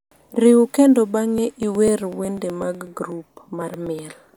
riw kendo bang'e iwer wende mag grup mar miel